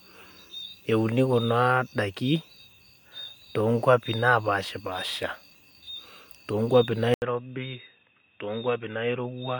.euni kuna daiki tookwapi naapashpaasha, toonkwapi nairobi toonkwapi nairowua